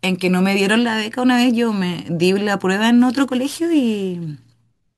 en que no me dieron la beca una vez, yo me di la prueba en otro colegio y,